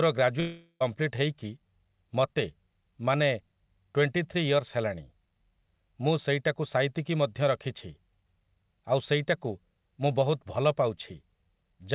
graduation complete ହେଇକି, ମତେ, ମାନେ, ଟ୍ୱେଣ୍ଟି ଥ୍ରୀ ଇୟର୍ସ ହେଲାଣି, ମୁଁ ସେଇଟାକୁ ସାଇତିକି ମଧ୍ୟ ରଖିଛି, ଆଉ ସେଇଟାକୁ ମୁଁ ବହୁତ ଭଲପାଉଛି